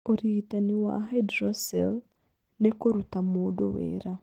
Ũrigitani wa hydrocele nĩ kũruta mũndũ wĩra.